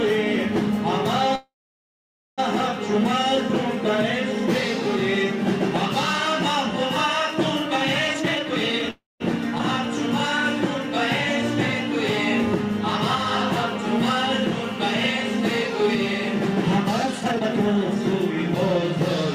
আমার সার বাগান তুই বদল